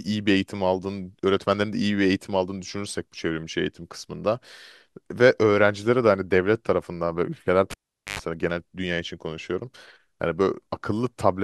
iyi bir eğitim aldığını, öğretmenlerin de iyi bir eğitim aldığını düşünürsek bu çevrimiçi eğitim kısmında ve öğrencilere de hani devlet tarafından ve ülkeler mesela genel dünya için konuşuyorum. Hani böyle akıllı tabletler